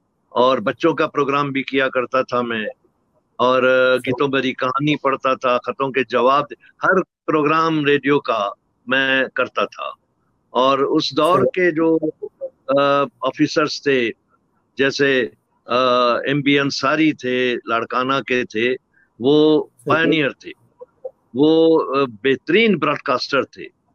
और बच्चों का प्रोग्राम भी किया करता था मैं और गीतों भरी कहानी पढ़ता था खतों के जवाब हर प्रोग्राम रेडियो का मैं करता था और उस दौर के जो ऑफिसर्स थे जैसे एम बी अंसारी थे लाड़काना के थे वो पायनियर थे वो बेहतरीन ब्रॉडकास्टर थे